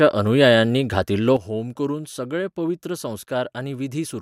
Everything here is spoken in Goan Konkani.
अनुयायांनी घातिल्लो होम करून सगळे पवित्र संस्कार आनी विधी सुरू